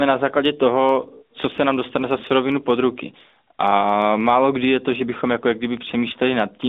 na základě toho, co se nám dostane za surovinu pod ruky. A málo kdy je to, že bychom jako jak kdyby přemýšleli nad